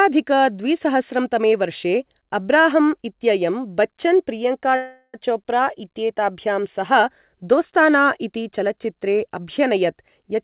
अष्टाधिक द्विसहस्रं तमे वर्षे अब्राहम् इत्ययं बच्चन् प्रियङ्का चोप्रा इत्येताभ्यां सह 'दोस्ताना' इति चलच्चित्रे अभ्यनयत्,